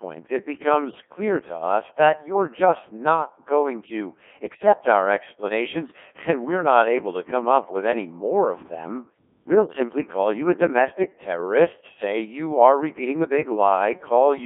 point it becomes clear to us that you're just not going to accept our explanations and we're not able to come up with any more of them, we'll simply call you a domestic terrorist, say you are repeating the big lie, call